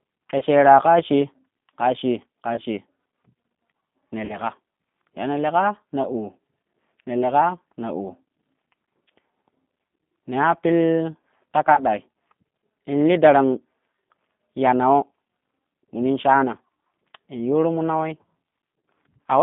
ke sheera kaa shee kaa shee kaa shee ne leka ya ne lekaa? Na oo ne lekaa? Na oo nen ula pill takaɗɗai in li darang ya nawo minim shana in yuuru mu nawoi a